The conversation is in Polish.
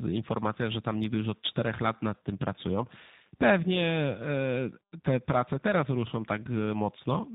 informacja, że tam niby już od czterech lat nad tym pracują. Pewnie e, te prace teraz ruszą tak e, mocno,